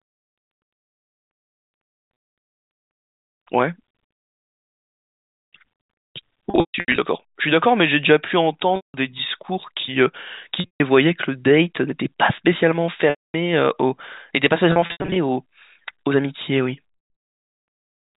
Ouais. Ouais, si, je suis d'accord. Je suis d'accord, mais j'ai déjà pu entendre des discours qui, euh, qui prévoyaient que le date n'était pas spécialement fermé euh, aux... n'était pas spécialement fermé aux... aux amitiés, oui.